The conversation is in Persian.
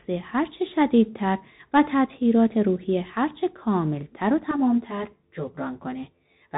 هرچه شدیدتر و تطهیرات روحی هرچه کاملتر و تمامتر جبران کنه و